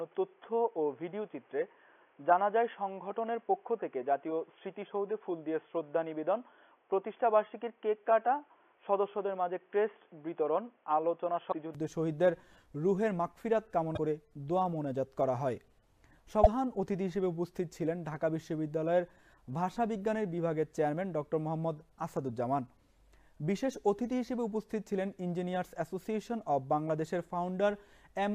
তথ্য ও ভিডিও চিত্রে জানা যায় সংগঠনের পক্ষ থেকে জাতীয় স্মৃতিসৌধে ফুল দিয়ে শ্রদ্ধা নিবেদন প্রতিষ্ঠাবার্ষিকীর কেক কাটা সদস্যদের মাঝে ক্রেস্ট বিতরণ আলোচনা মুক্তিযুদ্ধে শহীদদের রুহের মাকফিরাত কামনা করে দোয়া মোনাজাত করা হয় সভায় প্রধান অতিথি হিসেবে উপস্থিত ছিলেন ঢাকা বিশ্ববিদ্যালয়ের ভাষা বিজ্ঞানের বিভাগের চেয়ারম্যান ডক্টর মোহাম্মদ আসাদুজ্জামান বিশেষ অতিথি হিসেবে উপস্থিত ছিলেন ইঞ্জিনিয়ার্স অ্যাসোসিয়েশন অব বাংলাদেশের ফাউন্ডার এম